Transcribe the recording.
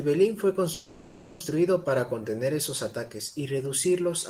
Ibelín fue construido para contener esos ataques y reducirlos